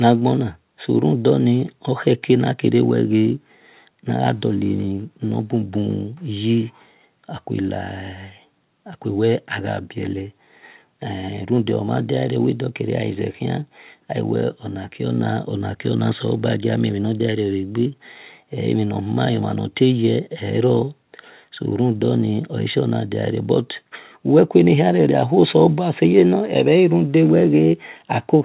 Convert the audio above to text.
Erenaghon sorudoni okheke nagha dolemhine bubu yu akue gba biele runda wel dol kere wel agha ze khian awel ona kiona ona kiona selobua egia miemhi nor diano bhe-ghe elem no human omhan nor tai ye ero but uwekue ni hia ahuoselobua oseyenor wel ghe akokhian